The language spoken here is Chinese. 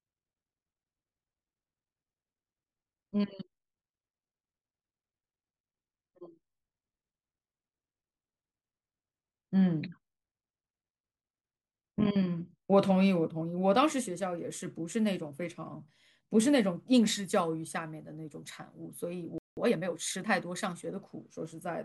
嗯嗯。嗯，我同意，我同意。我当时学校也是不是那种非常，不是那种应试教育下面的那种产物，所以我也没有吃太多上学的苦。说实在